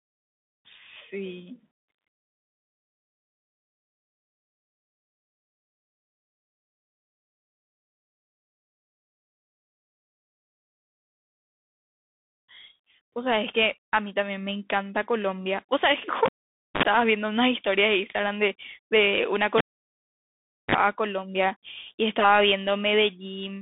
sí. O sea, es que a mí también me encanta Colombia. O sea, es que estabas viendo unas historias de Instagram de, de una ahora a Colombia y estaba viendo Medellín.